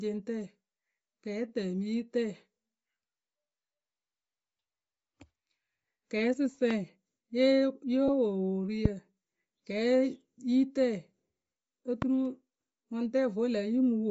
ceŋceŋttǝ, kɛɛtǝmǝyitǝ Kɛɛsɨsǝŋ yo wo owooruyǝ, kɛɛyitǝ. oturu ŋʊŋtɛ vo lǝ pǝ yǝ mǝ wo,